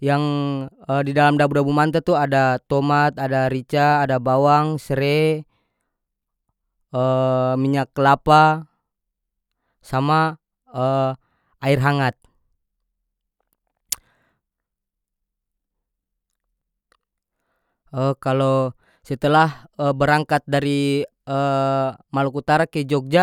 Yang di dalam dabu-dabu manta tu ada tomat ada rica ada bawang sere minyak kelapa sama air hangat kalo setelah berangkat dari maluku utara ke jogja